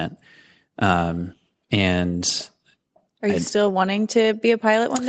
Um, and are you I'd, still wanting to be a pilot one